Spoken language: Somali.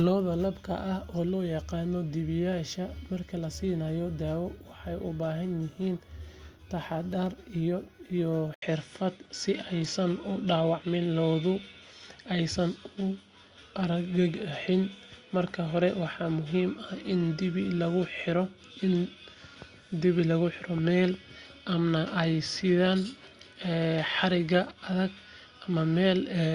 Lo’da labka ah oo loo yaqaan dibiyaasha marka la siinayo daawo waxay u baahan yihiin taxaddar iyo xirfad si aysan u dhaawacmin lo’duna aysan u argagixin marka hore waxaa muhiim ah in dibi lagu xidho meel ammaan ah sida xarig adag ama meel